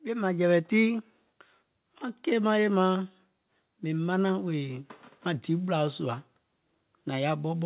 Ɓìèmȧŋjɛ̀wɛ̀ tii maŋ keì maŋ yè maŋ mìŋ manaŋ weè maŋ maŋ dìɓùla sùȧ, nàŋ yaȧ ɓɔɔ